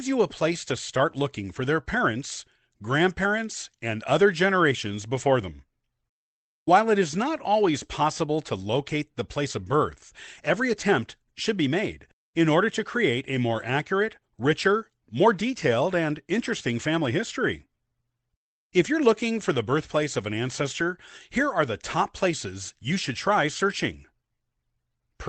you a place to start looking for their parents, grandparents, and other generations before them. While it is not always possible to locate the place of birth, every attempt should be made in order to create a more accurate, richer, more detailed, and interesting family history. If you're looking for the birthplace of an ancestor, here are the top places you should try searching